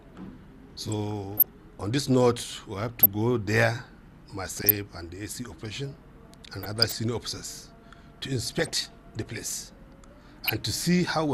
So on this note, we have to go there, myself and the AC operation and other senior officers to inspect the place and to see how we